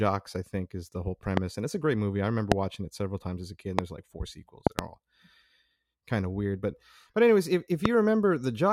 jocks. I think is the whole premise, and it's a great movie. I remember watching it several times as a kid. and There's like four sequels. and all kind of weird, but but anyways, if if you remember, the jocks